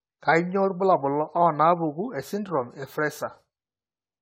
Kainyio irbulabul onaapuku esindirom eFraser?